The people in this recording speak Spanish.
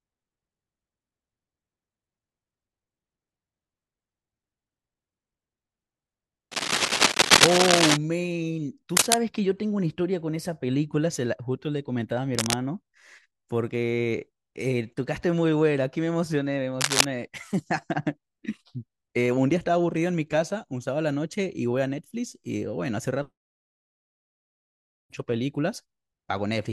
Oh, man. Tú sabes que yo tengo una historia con esa película, se la, justo le comentaba a mi hermano, porque eh, tocaste muy buena. Aquí me emocioné, me emocioné. Eh, un día estaba aburrido en mi casa, un sábado a la noche, y voy a Netflix y digo, bueno, hace rato he hecho películas. Pago Netflix,